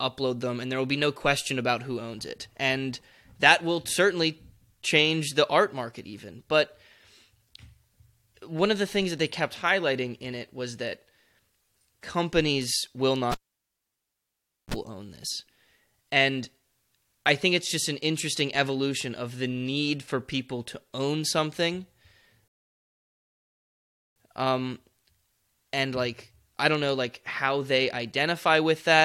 upload them, and there will be no question about who owns it. And that will certainly change the art market even. But one of the things that they kept highlighting in it was that companies will not will own this. And I think it's just an interesting evolution of the need for people to own something. Um, and like, I don't know, like how they identify with that.